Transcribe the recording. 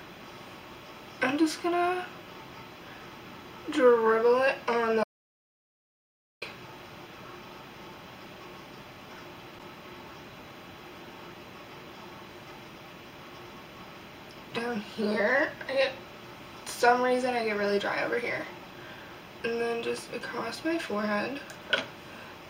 I'm just gonna dribble it on the down here. I get, some reason I get really dry over here. And then just across my forehead.